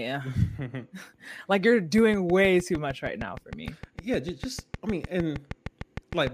eh. like you're doing way too much right now for me yeah just, i mean and like